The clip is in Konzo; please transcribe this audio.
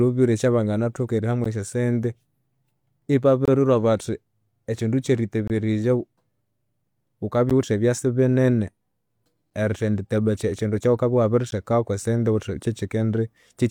ekyolhobire ekyabanginathoka erihamu esyasente. Ibabirirwa bathi ekyindu ekyeriteberezya ghukabya ighuwithe byasi binene erithenditeba ekyindu ekyaghukabya iwabirithekaku esyasente ghuthi kyekyikendi